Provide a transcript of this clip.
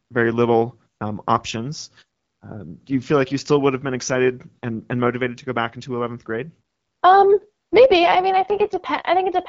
very little um, options, um, do you feel like you still would have been excited and, and motivated to go back into 11th grade? Um, Maybe. I mean, I think it depends. I think it